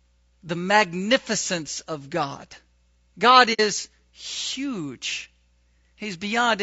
the magnificence of God. God is huge. He's beyond